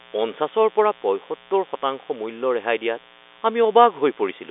৫০ৰ পৰা ৭৫% মূল্য ৰেহাই দিয়াত আমি অবাক হৈ পৰিছিলোঁ।